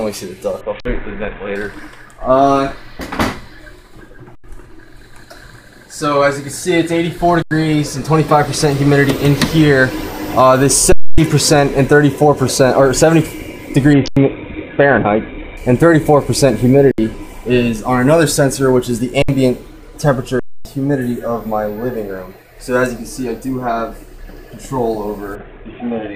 only see the duct. I'll show you the vent later. Uh, so as you can see, it's 84 degrees and 25% humidity in here uh, this 70% and 34% or 70 degrees Fahrenheit and 34% humidity is on another sensor, which is the ambient temperature humidity of my living room. So as you can see, I do have control over the humidity